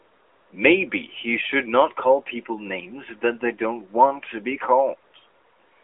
Maybe he should not call people names that they don't want to be called.